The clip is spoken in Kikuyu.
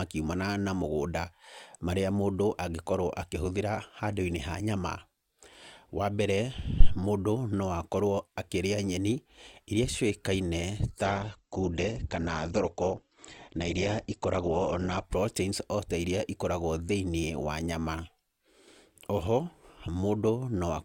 makiumana na mũgũnda marĩa mũndũ angĩkorwo akĩhũthĩra handũ-inĩ ha nyama; Wa mbere mũndũ no akorwo akĩrĩa nyeni irĩa ciũĩkaine ta kunde kana thoroko, na irĩa ikoragwo na proteins o ta irĩa ikoragwo thĩinĩ wa nyama. Oho mũndũ no